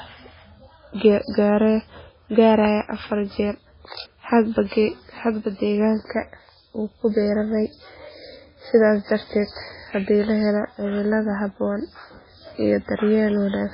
gaaraya afar jeer hadba deegaanka uu ku beermay sidaas darteed haddii la helo cimilada habboon iyo daryeel wanaagsan